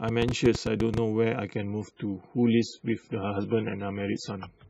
I'm anxious I don't know where I can move to who lives with her husband and unmarried son